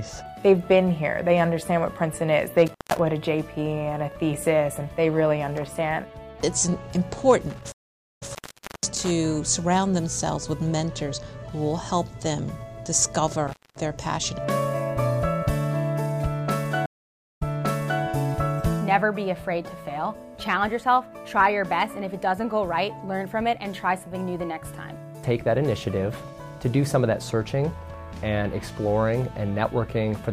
They've been here. They understand what Princeton is. They what a JP and a thesis and they really understand. It's important to surround themselves with mentors who will help them discover their passion. Never be afraid to fail. Challenge yourself, try your best, and if it doesn't go right, learn from it and try something new the next time. Take that initiative to do some of that searching and exploring and networking for